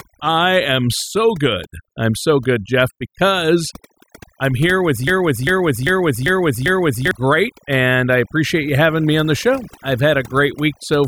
I am so good. I'm so good, Jeff, because I'm here with great, and I appreciate you having me on the show. I've had a great week so